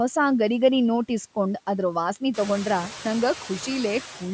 ಹೊಸಾ ಗರಿಗರಿ ನೋಟ್‌ ಇಸ್ಕೊಂಡ್‌ ಅದ್ರ ವಾಸ್ನಿ ತೊಗೊಂಡ್ರ ನಂಗ ಖುಷಿಲೇ